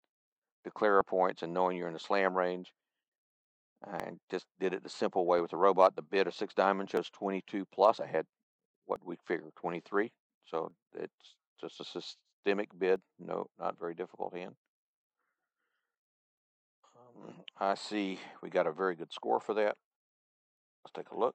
declarer points, and knowing you're in the slam range. I just did it the simple way with the robot. The bid of six diamonds shows 22 plus. I had what we figure 23. So it's just a systemic bid. No, not very difficult hand. I see we got a very good score for that. Let's take a look.